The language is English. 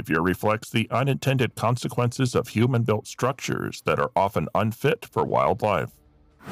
reflects the unintended consequences of human built structures that are often unfit for wildlife.